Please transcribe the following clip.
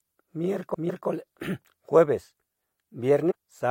miercoles, jueves, viernes,